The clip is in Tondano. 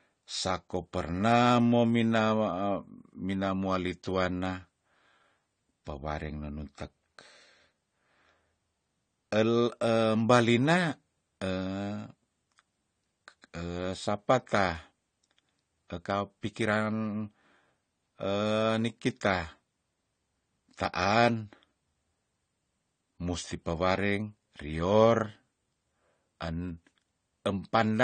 Sako pernah momina we a mina mowali tuanna pewareng nenutek el em balinea sapa ta ekau pikiran nikita taan musti pewareng rior an empandangan